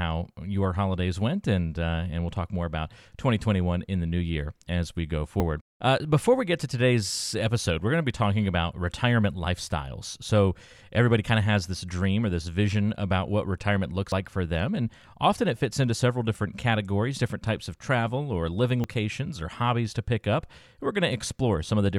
how your holidays went and, uh, and we'll talk more about 2021 in the new year as we go forward. Uh, before we get to today's episode, we're going to be talking about retirement lifestyles. So, everybody kind of has this dream or this vision about what retirement looks like for them. And often it fits into several different categories, different types of travel or living locations or hobbies to pick up. We're going to explore some of the